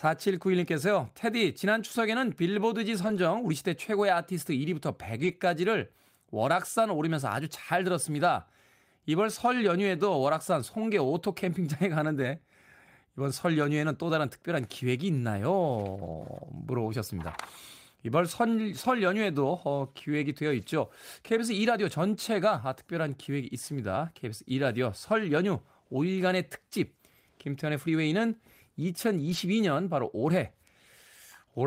4791님께서요, 테디, 지난 추석에는 빌보드지 선정 우리 시대 최고의 아티스트 1위부터 100위까지를 월악산 오르면서 아주 잘 들었습니다. 이번 설 연휴에도 월악산 송계 오토 캠핑장에 가는데, 이번 설 연휴에는 또 다른 특별한 기획이 있나요? 물어보셨습니다 이번 설, 설 연휴에도 어, 기획이 되어 있죠. KBS 2라디오 전체가 아, 특별한 기획이 있습니다. KBS 2라디오 설 연휴 5일간의 특집 김태현의 프리웨이는 2022년 바로 올해 올